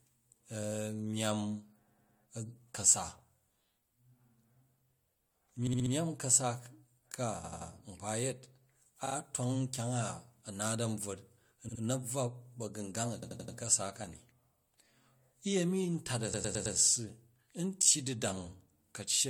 myamm kasa myamm, kara nkpa yet, a twang nkyang a naat an bvwot u na̱bvwa ba̱gungang u ka̱sa ka ni, uyemi n tat a̱ssu n tyyi du̱dang ka̱ccet,